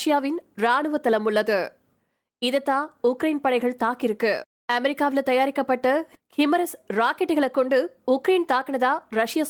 ரஷ்யாவின் ராணுவ தளம் உள்ளது இதைத்தான் உக்ரைன் படைகள் தாக்கியிருக்கு அமெரிக்காவில் தயாரிக்கப்பட்ட ஹிமரஸ் ராக்கெட்டுகளை கொண்டு உக்ரைன் தாக்குனதா ரஷ்யா